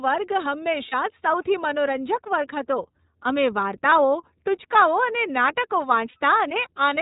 વર્ગ હંમેશાં સૌથી મનોરંજક વર્ગ હતો. અમે વાર્તાઓ, ટુચકાઓ અને નાટકો વાંચતા અને આનંદ